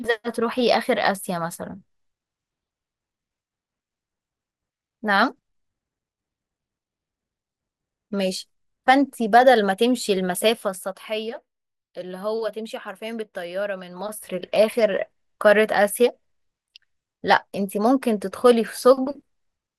عايزة تروحي آخر آسيا مثلا نعم ماشي فانت بدل ما تمشي المسافة السطحية اللي هو تمشي حرفيا بالطيارة من مصر لآخر قارة آسيا لا انت ممكن تدخلي في ثقب